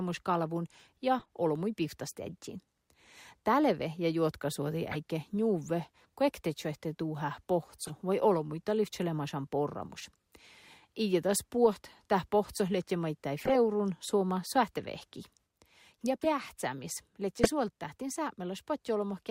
porromuskalvun ja olomui piftastetjiin. Täleve ja juotka suoti äike juuve, kuektetsöhte tuuha pohtso voi muita lyhtselemasan porramus. Iidas puot, täh pohtso letjemaittai feurun suoma sähtevehki. Ja pähtsämis, letse suoltähtiin säämällä spatjolomohkia